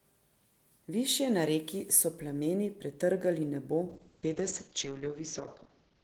Višje na reki so plameni pretrgali nebo petdeset čevljev visoko.